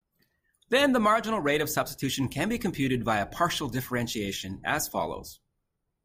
Then the marginal rate of substitution can be computed via partial differentiation, as follows.